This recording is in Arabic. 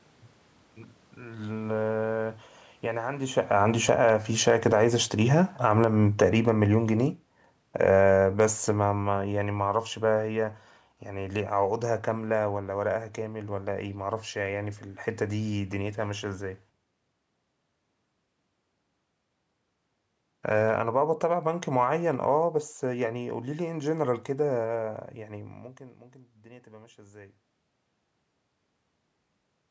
ال- يعني عندي شقه عندي شقه في شقه كده عايز اشتريها عامله من تقريبا مليون جنيه أه بس ما ما- يعني ما اعرفش بقى هي يعني ليه عقودها كامله ولا ورقها كامل ولا ايه ما اعرفش يعني في الحته دي دنيتها ماشيه ازاي آه، انا بقى بتابع بنك معين اه بس يعني قولي لي ان جنرال كده آه، يعني ممكن ممكن الدنيا تبقى ماشيه ازاي